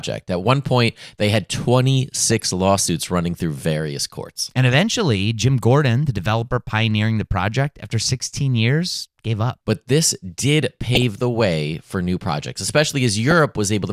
project. At one point, they had 26 lawsuits running through various courts. And eventually, Jim Gordon, the developer pioneering the project, after 16 years, gave up. But this did pave the way for new projects, especially as Europe was able to